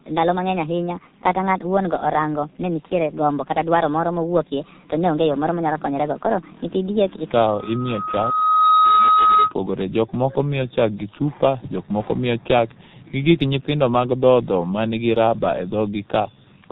ndalo mang'eny ahinya kata wuon go orango ni nitiere gombo kata dwaro moro mowuokie to nyo onge yo moro monyalo konyrego. Koro nyithidiek ikawo imiyo chak eyo mopogore opogore, jok moko miyo chak gi chupa jok moko kawo gik nyithindo mag dhodho man gi raba edhogi